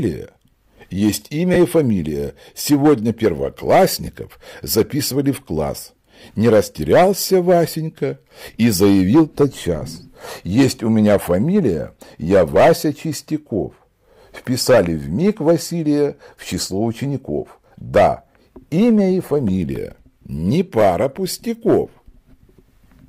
есть имя и фамилия. Сегодня первоклассников записывали в класс. Не растерялся Васенька и заявил тотчас. Есть у меня фамилия, я Вася Чистяков. Вписали в миг Василия в число учеников. Да, имя и фамилия. Не пара пустяков.